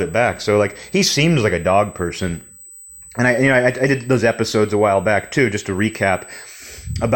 it back so like he seems like a dog person and i you know I, I did those episodes a while back too just to recap about